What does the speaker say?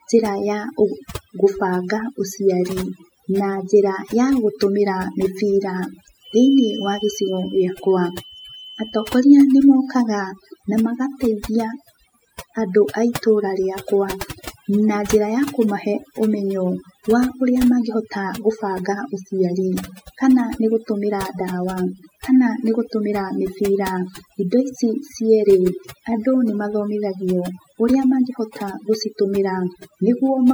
njĩra ya ũ gũbanga ũciarĩ na njĩra ya gũtũmĩra mĩbira. Thĩiniĩ wa gĩcigo gĩakwa, atongoria nĩmokaga na magateithia andũ a itũra rĩakwa, na njĩra ya kũmahe ũmenyo wa ũrĩa mangĩhota gũbanga ũciari, kana nĩgũtũmĩra ndawa, kana nĩgũtũmĩra mĩbira. Indo ici cierĩ, andũ nĩmathomithagio ũrĩa mangĩhota gũcitũmĩra, nĩguo